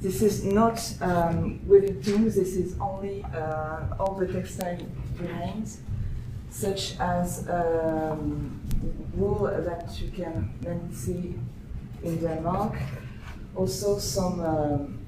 this is not um, really tombs. This is only uh, all the textile remains such as um, wool that you can then see in Denmark. Also, some um,